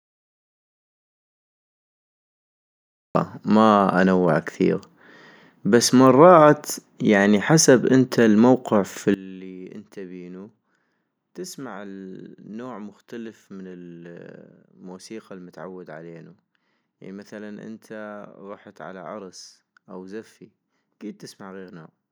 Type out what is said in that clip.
ما انوع كثيغ، بس مرات يعني حسب انت الموقف الي انت بينو تسمع لنوع مختلف من الموسيقى المتعود علينو، يعني مثلا انت غحت على عرس او زفي اكيد تسمع غيغ نوع،